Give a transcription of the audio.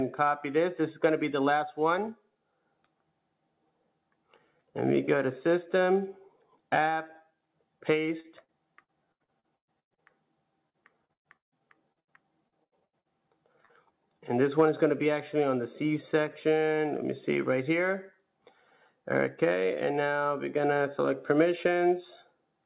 and copy this. This is gonna be the last one. And we go to system, app, paste. And this one is gonna be actually on the C section. Let me see right here. Okay, and now we're gonna select permissions.